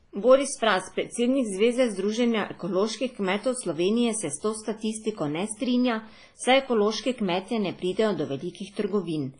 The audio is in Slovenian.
Boris Fras, predsednik Zveze združenja ekoloških kmetov Slovenije se s to statistiko ne strinja, saj ekološki kmetje ne pridejo do velikih trgovin.